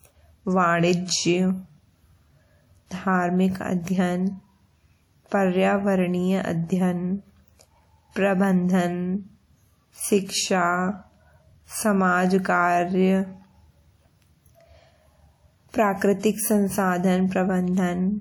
वाणिज्य, धार्मिक अध्ययन, पर्यावरणीय अध्ययन। प्रबंधन, शिक्षा, समाज-कार्य, प्राकृतिक संसाधन प्रबंधन,